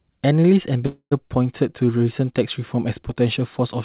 analysts and pointed to recent tax reform as potential force of